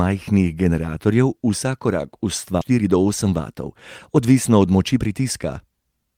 majhnih generatorjev vsak korak ustvari štiri do osem vatov, odvisno od moči pritiska.